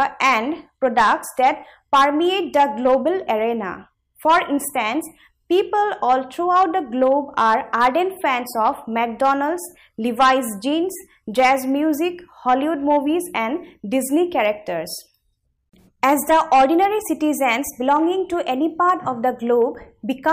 and products that permeate the global arena. For instance, People all throughout the globe are ardent fans of McDonald's, Levi's jeans, jazz music, Hollywood movies and Disney characters. As the ordinary citizens belonging to any part of the globe become